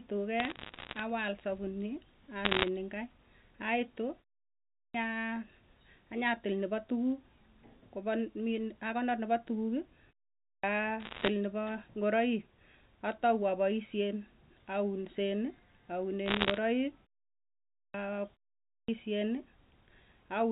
tukee awaal menengai, aitu anyatil nepo tukuk, akonor nepo tukukii akatil nepo ngoroik atou apoisyen aunsenii aunen ingoroik, apoisyen aun